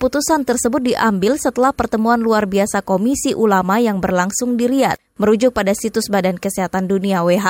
keputusan tersebut diambil setelah pertemuan luar biasa Komisi Ulama yang berlangsung di Riyadh. Merujuk pada situs Badan Kesehatan Dunia